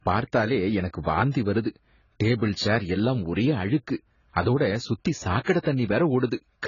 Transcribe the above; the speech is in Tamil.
பார்த்தாலே எனக்கு வாந்தி வருது. டேபிள், சேர் எல்லாம் ஒரே அழுக்கு, அதோட சுத்தி சாக்கட தண்ணி வேற ஓடுது,